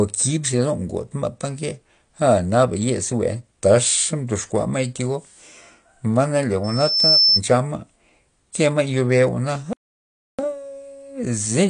kokib zi do ngod ma' pa nke naba ye ze jwia tatx mdoxkua may ma le jwa'na nak jwa'n ncha ma' ke ma' bw jwa'na perr zyn